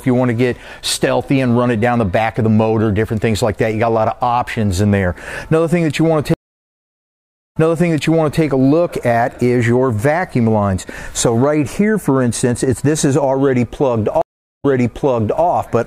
if you want to get stealthy and run it down the back of the motor, different things like that, you got a lot of options in there. Another thing that you want to take a look at is your vacuum lines. So right here, for instance, it's, this is already plugged off, but